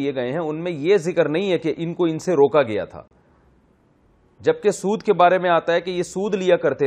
किए गए हैं उनमें यह जिक्र नहीं है कि इनको इनसे रोका गया था जबकि सूद के बारे में आता है कि ये सूद लिया करते